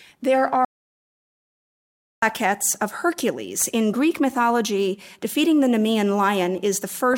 There are plaquettes of Hercules. In Greek mythology, defeating the Nemean lion is the first